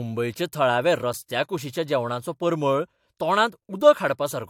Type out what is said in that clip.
मुंबयच्या थळाव्या रस्त्याकुशीच्या जेवणाचो परमळ तोंडांत उदक हाडपासारको.